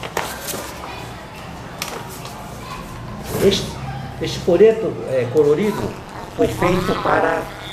Este, este folheto é, colorido foi feito para